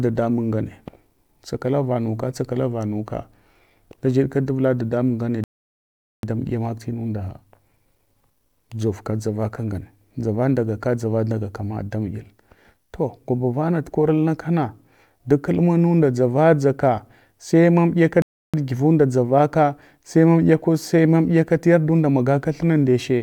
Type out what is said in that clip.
dadamungane, tsakala vanuka tsaka la vanuka dafeɗka davla dadamun ngane da mɗyana tinunda dzovka ngane. Dʒava ndagaka dʒava ndagakama damudyal. To da dʒava dʒava sai mamaɗyaka dʒuvunda dʒavaka sai manɗyaka sai mamdyaka ya dunda magaka thina ndeche.